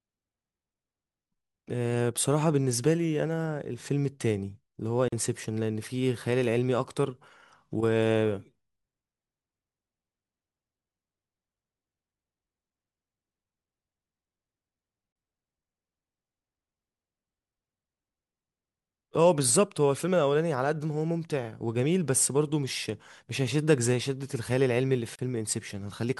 آه، بصراحة بالنسبة لي انا الفيلم التاني اللي هو انسبشن لان فيه خيال العلمي اكتر و اه بالظبط هو الفيلم الاولاني على قد ما هو ممتع وجميل بس برضه مش مش هيشدك زي شدة الخيال العلمي اللي في فيلم انسبشن هتخليك